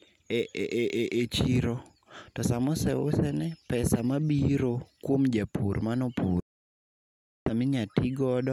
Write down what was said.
e chiro. To sama oseuse ni pesa mabiro kuom japur manopure pesa minyatigodo